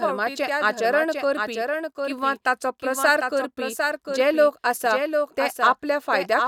फावटीं त्या धर्माचे आचरण करपी किंवा ताचो प्रसार करपी जे लोक आसा ते